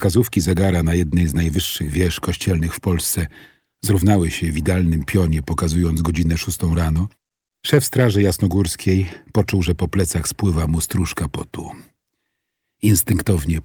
wskazówki zegara na jednej z najwyższych wież kościelnych w Polsce zrównały się w idealnym pionie, pokazując godzinę szóstą rano, szef straży jasnogórskiej poczuł, że po plecach spływa mu stróżka potu. Instynktownie